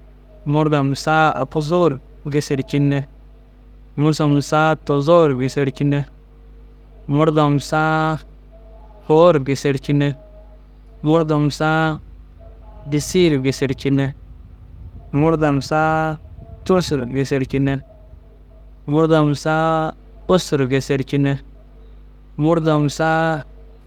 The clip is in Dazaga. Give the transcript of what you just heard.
murdom saa aguzuu ru gêsercinne, murdom saa tuzoo ru gêsercinne, murdom saaa fôu ru gêsercinne, murdom saa disii ru gêsercinne, murdom saa tûrusu ru gêsercinne, murdom saaa ussu ru gêsercinne, murdom saaa